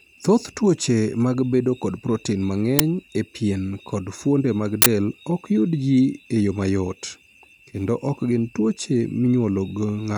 Thoth tuoche mag bedo kod proten mang'eny e pien kod fuonde mag del ok yud ji e yo mayot, kendo ok gin tuoche minyuolo gi